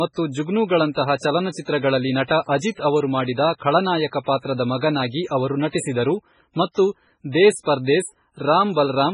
ಮತ್ತು ಜುಗ್ನುಗಳಂತಹ ಚಲನಚಿತ್ರಗಳಲ್ಲಿ ನಟ ಅಜಿತ್ ಅವರು ಮಾಡಿದ ಖಳನಾಯಕ ಪಾತ್ರದ ಮಗನಾಗಿ ಅವರು ನಟಿಸಿದರು ಮತ್ತು ದೇಸ್ ಪರ್ದೇಸ್, ರಾಮ್ ಬಲರಾಮ್